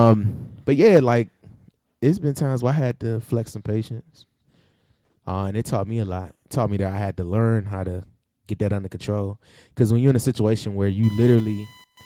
Um, but yeah, like it's been times where I had to flex some patience. Uh, and it taught me a lot. It taught me that I had to learn how to get that under control. Cause when you're in a situation where you literally